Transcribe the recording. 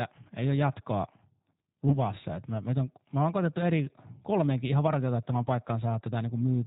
ei ole jatkoa luvassa. Et me, on, me ollaan koetettu eri kolmeenkin ihan varten tämän paikkaan saa tätä niin kuin myytyä